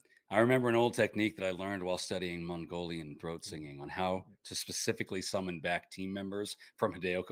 I remember an old technique that I learned while studying Mongolian throat mm. singing on how to specifically summon back team members from Hideo